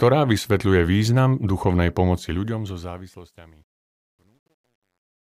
ktorá vysvetľuje význam duchovnej pomoci ľuďom so závislosťami. Vnútro každého človeka